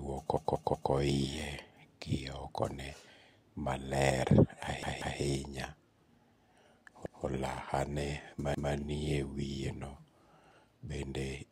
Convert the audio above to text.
iluoko iye gi okone maler ahinya, olahaneno manie wiyeno bende